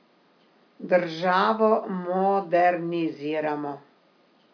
Državo moderniziramo.